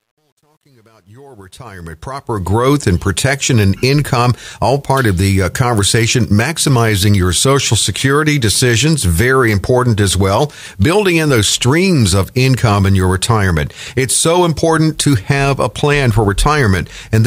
Nevel talking about your retirement, proper growth and protection and income, all part of the uh, conversation. Maximizing your Social Security decisions, very important as well. Building in those streams of income in your retirement. It's so important to have a plan for retirement, and